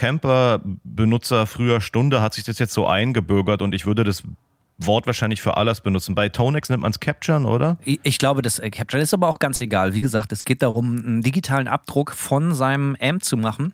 Camper-Benutzer früher Stunde hat sich das jetzt so eingebürgert und ich würde das Wort wahrscheinlich für alles benutzen. Bei Tonex nennt man es Capturen, oder? Ich glaube, das äh, Capturen ist aber auch ganz egal. Wie gesagt, es geht darum, einen digitalen Abdruck von seinem Amp zu machen.